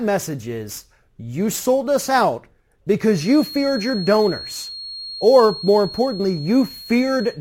message is, you sold us out because you feared your donors. Or more importantly, you feared